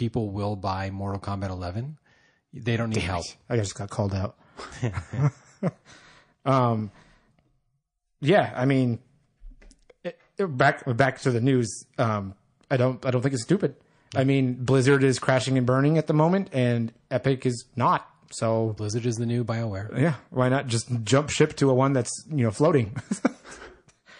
People will buy Mortal Kombat 11. They don't need Damn help. It. I just got called out. um, yeah, I mean, it, it, back back to the news. Um, I don't I don't think it's stupid. I mean, Blizzard is crashing and burning at the moment, and Epic is not. So Blizzard is the new Bioware. Yeah, why not just jump ship to a one that's you know floating?